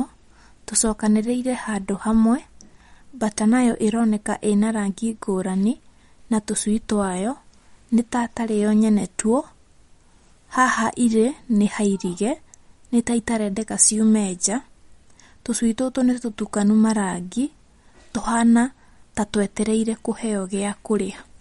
tũcokanĩrĩire handũ hamwe, mbata nayo ĩroneka ĩnarangi ngũrani na tũcui twayo, nĩta tarĩyo mwene tuo ,haha irĩ nĩhairige nĩtaitarendeka ciume nja ,tũcui tũtũ nĩtũtukanu marangi tũhana na twetereirwe kũheo gĩa kũrĩa